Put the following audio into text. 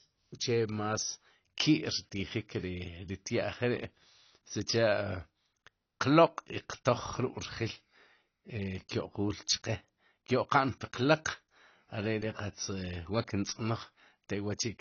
uche más ki'rtijik ri tya'j ri' sicha'qloq' i qtoj jrub'rjil, e kyo'quul chqe, kyo'qa'n puq laq, are ri wa qatz kin tz'noj teq wa'chi'kin